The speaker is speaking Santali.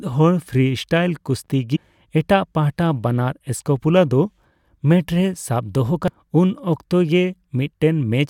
ᱢᱤᱫᱦᱚᱲ ᱯᱷᱨᱤᱥᱴᱟᱭᱤᱞ ᱠᱩᱥᱛᱤᱜᱤᱨ ᱮᱴᱟᱜ ᱯᱟᱦᱴᱟ ᱵᱟᱱᱟᱨ ᱥᱠᱮᱯᱩᱞᱟ ᱫᱚ ᱢᱮᱴ ᱨᱮ ᱥᱟᱵ ᱫᱚᱦᱚ ᱩᱱ ᱚᱠᱛᱮ ᱜᱮ ᱢᱤᱫᱴᱮᱱ ᱢᱮᱪ